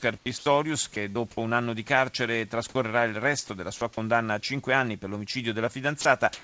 Oscar Pistorius che dopo un anno di carcere trascorrerà il resto della sua condanna a 5 anni per l'omicidio della fidanzata